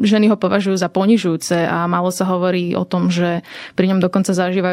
ženy ho považujú za ponižujúce a málo sa hovorí o tom, že pri ňom dokonca zažívajú